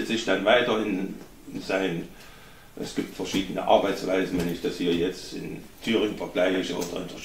sich dann weiter in, in es gibt verschiedene Arbeitsweisen, wenn ich das hier jetzt in Thüringen vergleiche oder in der